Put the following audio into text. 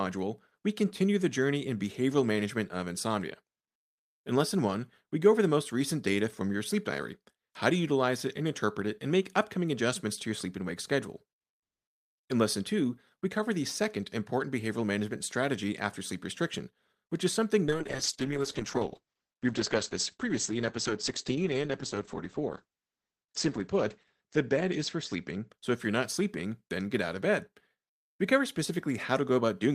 module, we continue the journey in behavioral management of insomnia. In Lesson 1, we go over the most recent data from your sleep diary, how to utilize it and interpret it, and make upcoming adjustments to your sleep and wake schedule. In Lesson 2, we cover the second important behavioral management strategy after sleep restriction, which is something known as stimulus control. We've discussed this previously in Episode 16 and Episode 44. Simply put, the bed is for sleeping, so if you're not sleeping, then get out of bed. We cover specifically how to go about doing